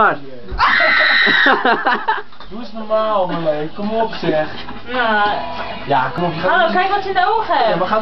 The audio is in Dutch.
maar. Doe eens normaal, leuk. Kom op, zeg. Ja. Ja, kom op. Je Hallo, kijk wat je in de ogen hebt. Ja, maar gaat